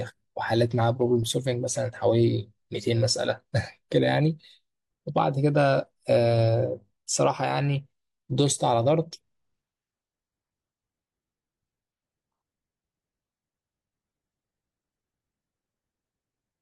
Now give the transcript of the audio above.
وحليت معاه بروبلم سولفنج مثلا حوالي 200 مساله كده يعني وبعد كده آه صراحه يعني دوست على دارت